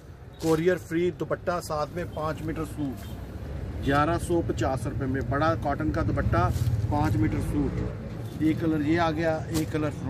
courier free दुपट्टा साथ में पाँच मीटर सूट ग्यारह सौ पचास रुपये में बड़ा कॉटन का दुपट्टा पाँच मीटर सूट एक कलर ये आ गया एक कलर